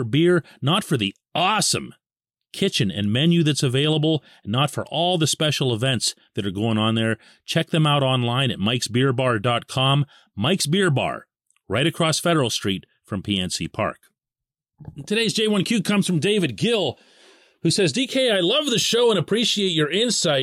beer, not for the awesome kitchen and menu that's available, not for all the special events that are going on there. Check them out online at mikesbeerbar.com. Mike's Beer Bar, right across Federal Street from PNC Park. Today's J1Q comes from David Gill, who says, DK, I love the show and appreciate your insight